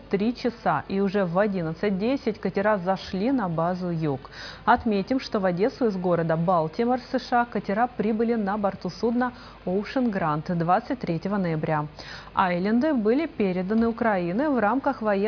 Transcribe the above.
три часа. И уже в 11.10 катера зашли на базу «Юг». Отметим, что в Одессу из города Балтимор, США, катера прибыли на борту судна «Оушен Грант» 23 ноября. «Айленды» были переданы Украине в рамках военного